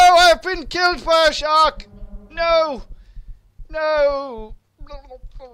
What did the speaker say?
I've been killed by a shark! No! No!